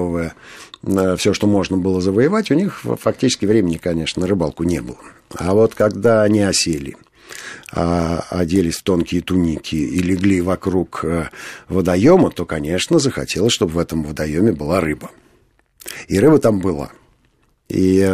э, все, что можно было завоевать, у них фактически времени, конечно, на рыбалку не было. А вот когда они осели, а, оделись в тонкие туники и легли вокруг э, водоема, то, конечно, захотелось, чтобы в этом водоеме была рыба. И рыба там была. И э,